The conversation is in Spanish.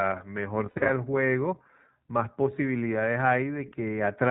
mejor sea el juego, más posibilidades hay de que